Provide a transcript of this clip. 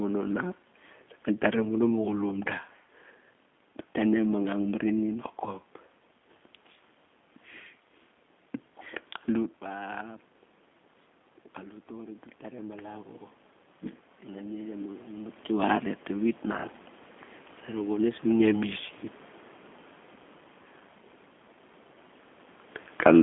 mono nak. Gal kiaromono ma qulum da mat kiani ma ngang marini nakop. Kalut bap, qalut toret gal kiare ma lavo nani yet ama ngang matki va raret tavit nak sarovone samani ama isit. Kalut